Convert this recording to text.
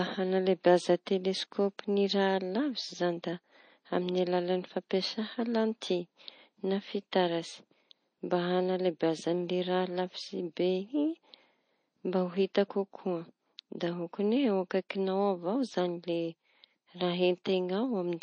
fomba fanalebiaza ny teleskôpy ny raha lavitsy zañy. Da amy alalañy fampiasa lanti na fitaratsy mba hañalebiaza le raha lavitsy be iñy mba ho hita kokoa da ôkin'ny hoe eo akaikiñao avao le raha enteñao amizay.